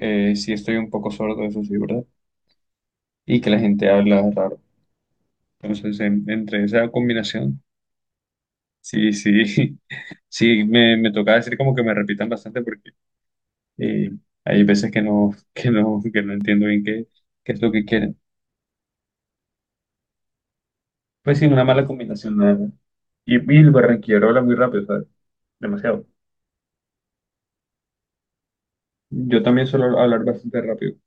eh, sí estoy un poco sordo, eso sí, ¿verdad? Y que la gente habla raro. Entonces, en- entre esa combinación, sí, sí, sí, me, me toca decir como que me repitan bastante Y hay veces que no, que no, que no entiendo bien qué, qué es lo que quieren. Pues sí, una mala combinación, nada más. Y, y el barranquillero habla muy rápido, ¿sabes? Demasiado. Yo también suelo hablar bastante rápido.